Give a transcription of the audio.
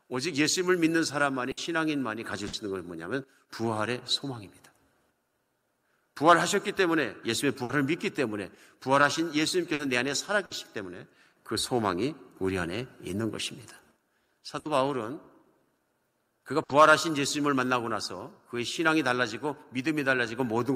오직 예수님을 믿는 사람만이 신앙인만이 가질 수 있는 것건 뭐냐면 부활의 소망입니다. 부활하셨기 때문에 예수님의 부활을 믿기 때문에 부활하신 예수님께서 내 안에 살아계시기 때문에 그 소망이 우리 안에 있는 것입니다. 사도 바울은 그가 부활하신 예수님을 만나고 나서 그의 신앙이 달라지고 믿음이 달라지고 모든